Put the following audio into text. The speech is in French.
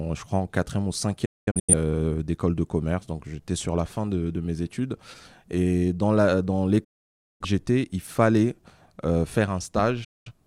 je crois, en quatrième ou cinquième année d'école de commerce, donc j'étais sur la fin de, mes études. Et dans, dans l'école j'étais, il fallait faire un stage